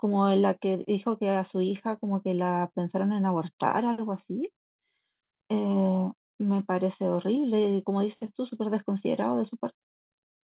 como la que dijo que a su hija como que la pensaron en abortar, algo así, eh, me parece horrible. Y como dices tú, súper desconsiderado de su parte.